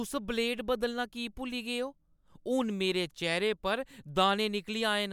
तुस ब्लेड बदलना की भुल्ली गे ओ? हून मेरे चेह्‌रे पर दाने निकली आए